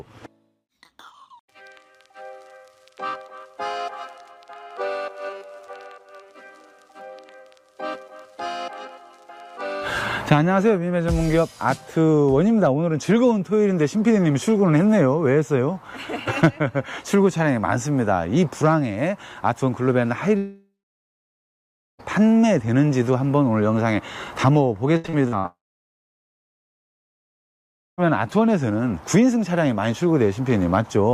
자 안녕하세요 미매 전문기업 아트원입니다 오늘은 즐거운 토요일인데 신피디님이 출근을 했네요 왜 했어요? 출구 차량이 많습니다 이 불황에 아트원 글로벤 하이리무진 판매되는지도 한번 오늘 영상에 담아 보겠습니다 보시면 아트원에서는 9인승 차량이 많이 출고돼요 신피디님 맞죠?